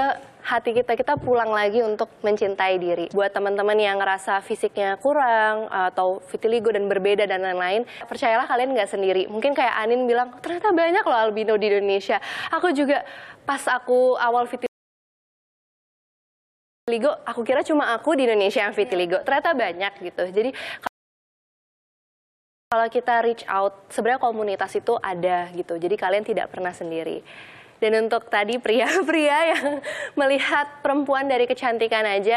hati kita kita pulang lagi untuk mencintai diri. Buat teman-teman yang ngerasa fisiknya kurang atau vitiligo dan berbeda dan lain-lain, percayalah kalian nggak sendiri. Mungkin kayak Anin bilang ternyata banyak loh albino di Indonesia. Aku juga pas aku awal vitiligo, aku kira cuma aku di Indonesia yang vitiligo. Ternyata banyak gitu. Jadi kalau kita reach out, sebenarnya komunitas itu ada gitu. Jadi kalian tidak pernah sendiri. Dan untuk tadi pria-pria yang melihat perempuan dari kecantikan aja,